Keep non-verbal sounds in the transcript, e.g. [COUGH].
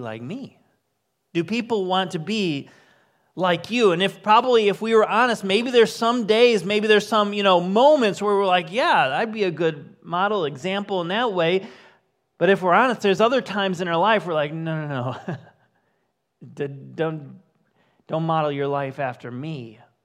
like me? Do people want to be like you? And if probably if we were honest, maybe there's some days, maybe there's some, you know, moments where we're like, yeah, I'd be a good model example in that way. But if we're honest, there's other times in our life we're like, no, no, no. [LAUGHS] don't don't model your life after me.